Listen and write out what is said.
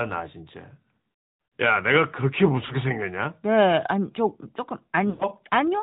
나 진짜 야 내가 그렇게 무섭게 생겼냐? 네 아니 저 조금 아니 뭐? 아니요